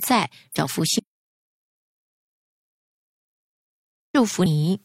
在小福星祝福你，